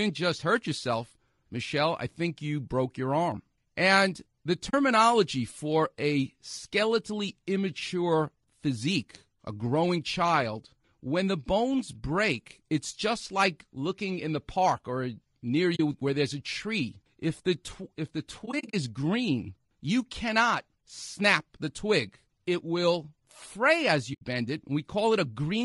didn't just hurt yourself, Michelle. I think you broke your arm. And the terminology for a skeletally immature physique, a growing child, when the bones break, it's just like looking in the park or near you where there's a tree. If the tw- if the twig is green, you cannot snap the twig. It will fray as you bend it. We call it a green